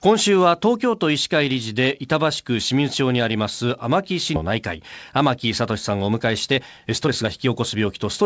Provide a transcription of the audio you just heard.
今週は東京都医師会理事で板橋区市民町にあります天木診の内科天木聡さんをお迎えしてストレスが引き起こす病気とスト